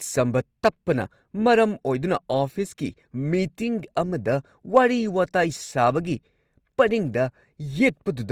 ꯁꯝꯕ ꯇꯞꯄꯅ ꯃꯔꯝ ꯑꯣꯏꯗꯨꯅ ꯑꯣꯐꯤꯁꯀꯤ ꯃꯤꯇꯤꯡ ꯑꯃꯗ ꯋꯥꯔꯤ-ꯋꯥꯇꯥꯏ ꯁꯥꯕꯒꯤ ꯄꯔꯤꯡꯗ ꯌꯦꯠꯄꯗꯨꯗ